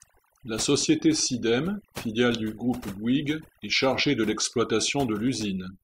La société Cideme, filiale du groupe Bouygues, est chargée de l'exploitation de l'usine.